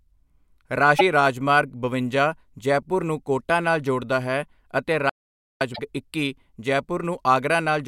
ਰਾਸ਼ਟਰੀ ਰਾਜਮਾਰਗ ਬਵੰਜਾ ਜੈਪੁਰ ਨੂੰ ਕੋਟਾ ਨਾਲ ਜੋੜਦਾ ਹੈ ਅਤੇ ਰਾਜਮਾਰਗ ਇੱਕੀ ਜੈਪੁਰ ਨੂੰ ਆਗਰਾ ਨਾਲ